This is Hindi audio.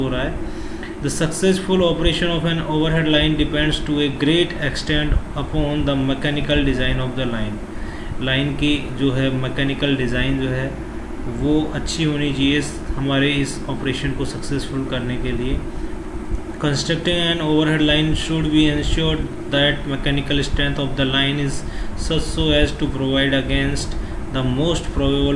हो रहा है the successful operation of an overhead line depends to a great extend upon the mechanical design of the line line की जो है मैकेनिकल डिज़ाइन जो है वो अच्छी होनी चाहिए हमारे इस ऑपरेशन को सक्सेसफुल करने के लिए constructing and overhead line should be ensured that mechanical strength of the line is such so as to provide against the most probable